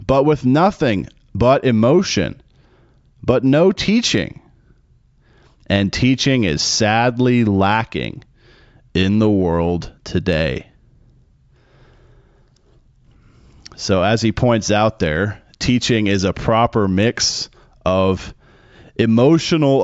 but with nothing but emotion, but no teaching. And teaching is sadly lacking in the world today. So, as he points out there, teaching is a proper mix of emotional